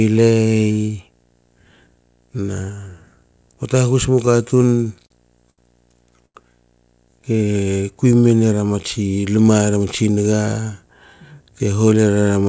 pilei na ko taguhu smu katun ke kui min era matsi a natsi lma ramatsi niga, bte holera